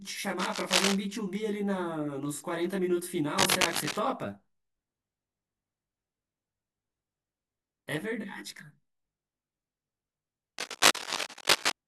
te chamar pra fazer um B2B ali na, nos 40 minutos final. Será que você topa? É verdade, cara.